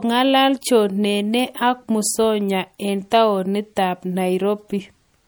Kokong'alal John Nene ak Musonye eng' taonitap Nairobi